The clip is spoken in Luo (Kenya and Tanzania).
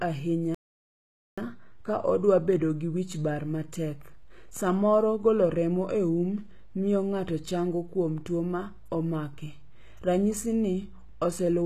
ahinya, ka odwa bedo gi wich bar matek. Samoro golo remo eum miyo ng'ato chango kuom tuo ma omake. Ranyisi ni oseluwo